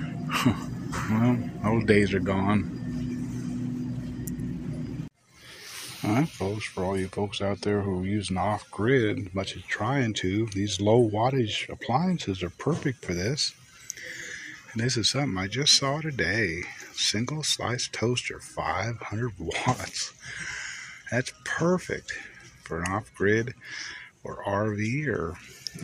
well, those days are gone. time, folks, for all you folks out there who are using off grid, much as trying to, these low wattage appliances are perfect for this. And this is something I just saw today single slice toaster, 500 watts. That's perfect for an off grid or RV or